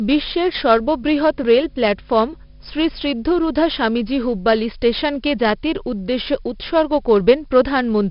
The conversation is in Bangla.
বিশ্বের সর্ববৃহৎ রেল প্ল্যাটফর্ম শ্রী সিদ্ধারূধা স্বামীজী হুব্বালি স্টেশনকে জাতির উদ্দেশ্যে উৎসর্গ করবেন প্রধানমন্ত্রী।